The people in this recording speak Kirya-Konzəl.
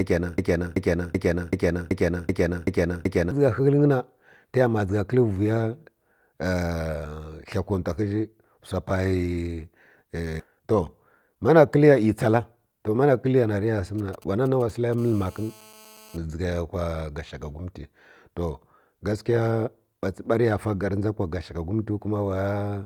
dʒiga ghaghələn na tə ya ma hi kontə ghə zhi wsa to mana kəi ya iyi tsala to mana kəl na rə ya səm na wana na ni wa sələ ya məl makən ni dʒiga ya kwa ga gashagagumti to gasiky bats ba rə ya ga